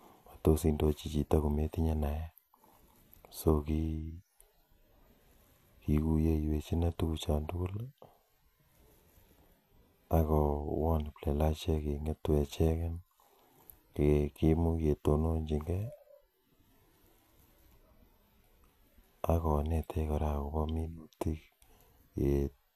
matos indochi chito kometinye naet so kikuyeiwech inei tuguk chon tugul ak kowon kiplelachek keng'etu echeken keimuch ketononjin gee ak konetech kora akobo minutik